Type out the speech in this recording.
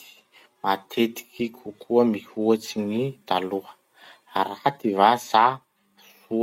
matetiky kokoa mihoatsy gny taloha. Raty va sa soa